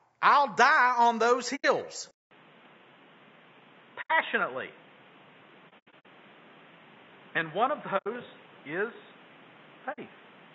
I'll die on those hills passionately. And one of those is faith.